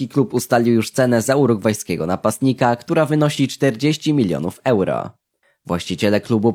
klub ustalił już cenę za urugwajskiego napastnika, która wynosi 40 milionów euro. Właściciele klubu